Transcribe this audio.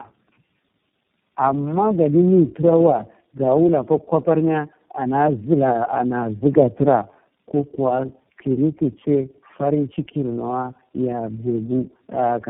amma kadi nu tura wey ka wulla pa kwappar nye anna sigga tira ko ka wa ke riki che farin chiki nawa ya kiroku